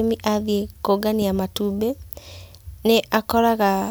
athiĩ kũngania matumbĩ, nĩ akoraga